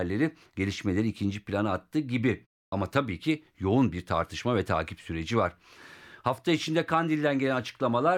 haberleri gelişmeleri ikinci plana attı gibi. Ama tabii ki yoğun bir tartışma ve takip süreci var. Hafta içinde Kandil'den gelen açıklamalar